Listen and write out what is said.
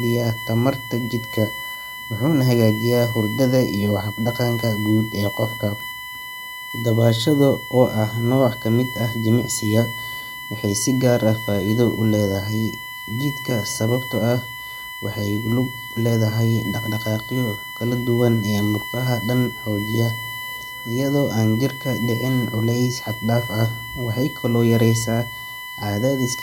kordhiyaa tamarta jidhka, wuxuuna hagaajiyaa hurdada iyo hab-dhaqanka guud ee qofka. Dabashadu, oo ah nooc ka mid ah jimicsiga, waxay si gaar ah faa’iido ugu leedahay jidhka sababtoo ah waxay ku lug leedahay dhaqdhaqaaqyo kala duwan oo murqaha dhan xoojiya iyadoo aan jirku ku dhicin culays xad dhaaf ah. Waxay kaloo yareysaa cadaadiska